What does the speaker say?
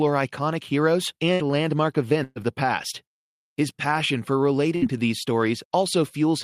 iconic heroes and landmark events of the past. His passion for relating to these stories also fuels